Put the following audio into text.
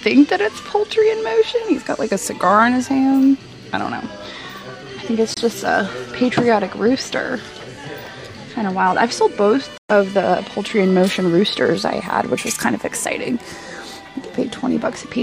think that it's poultry in motion. He's got like a cigar in his hand. I don't know. I think it's just a patriotic rooster. Kind of wild. I've sold both of the poultry in motion roosters I had, which was kind of exciting. I paid 20 bucks a piece